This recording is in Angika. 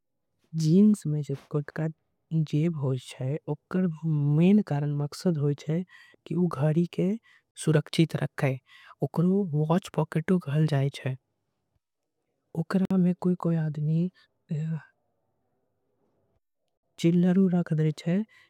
जींस में छोटकन जेब के उपयोग होई छे। की उ घड़ी के सुरक्षित रखे ओकरा वॉच। पैकेटों कहे जाई छे ओकरा में कोई कोई। आदमी चिल्लहर रख देई छे